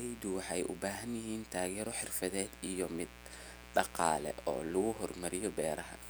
waxay u baahan yihiin taageero xirfadeed iyo mid dhaqaale oo lagu horumarinayo beeraha.